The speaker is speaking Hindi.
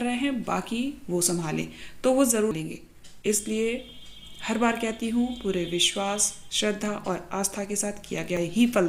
रहे हैं बाकी वो संभालें तो वो ज़रूर संभालेंगे इसलिए हर बार कहती हूँ पूरे विश्वास श्रद्धा और आस्था के साथ किया गया ही फल